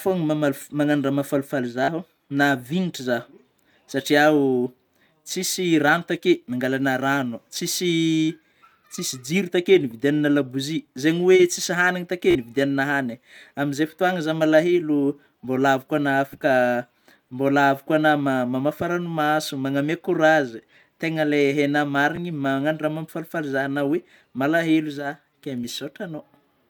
foagna mamaly f-manao raha mahafalifaly zaho na vignitry zaho, satrià oh tsisy rano takeo nangalana ragno, tsisy jiro takeo nividianana labozia, zany hoe tsisy hagniny takeo nividianagna haniny e!, amin'izay fotoagna zah malahelo oh mbola avy koa anao afaka, mbola avy koa agnao ma-mamafa ranomaso, magname courage, tegna lay enao marigny magnano raha mampifalifaly zaho na hoe malahelo zaho key misaota agnao.